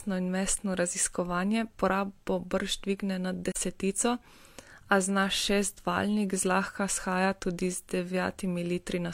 in mestno raziskovanje porabo brž dvigne nad desetico, a zna šestvaljnik zlahka shajati tudi z devetimi litri na